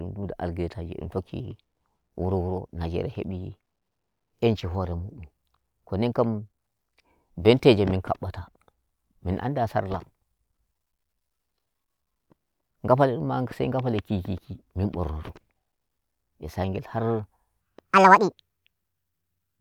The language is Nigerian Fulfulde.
ɗum duda algetaji, e ɗum tokki wuro wuro Nigeria hebi enchi hore mun. Ko nden ke nan benteje min kabbata, min anda sarla gafale dun ma sai ngafale kiki min bornoto har Allah wadi